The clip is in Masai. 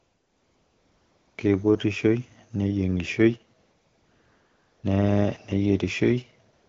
Keipotishoi, neyieng`ishoi, neeyirishoi